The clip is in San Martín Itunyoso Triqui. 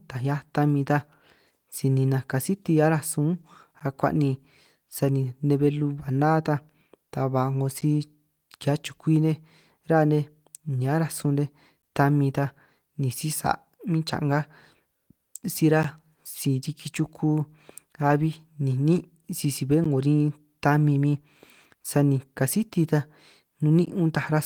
taj 'hiaj tamin taj si ninanj kasiti aráj suun akuan' ni sani nej belu a ná ta ta ba 'ngo si ki'hiaj chukwi nej rá nej, ni aráj sun tamin ta ni sisa' min cha'ngaj si ráj si riki chuku kabij ni níin' si bé 'ngo rin tamin min, sani kasiti ta nun níin' untaj